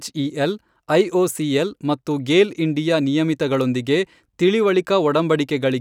BHEL, IOCL ಮತ್ತು GAIL India ನಿಯಮಿತಗಳೊಂದಿಗೆ ತಿಳಿವಳಿಕಾ ಒಡಂಬಡಿಕೆಗಳಿಗೆ